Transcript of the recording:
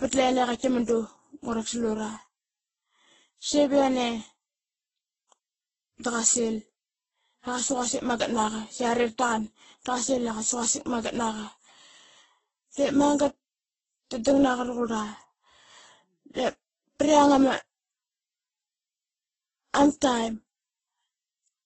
pat lena i qaitki mudu ngrak slura. Qasip yane, da qasil i qasa quasik magat naqa. Yari rataqan da qasil i qasa quasik magat naqa de magat da dang naqa raqurla. Diip priang ama taim,